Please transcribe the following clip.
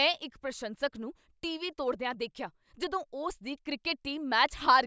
ਇੱਕ ਪ੍ਰਸ਼ੰਸਕ ਨੂੰ ਟੀਵੀ ਤੋੜਦਿਆ ਦੇਖਿਆ ਜਦੋਂ ਉਸ ਦੀ ਕ੍ਰਿਕਟ ਟੀਮ ਮੈਚ ਹਾਰ